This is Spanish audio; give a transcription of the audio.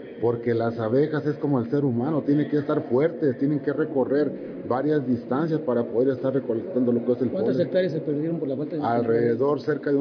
porque las abejas es como el ser humano, tienen que estar fuertes, tienen que recorrer varias distancias para poder estar recolectando lo que es el polen. ¿Cuántas hectáreas se perdieron por la falta de Alrededor cerca de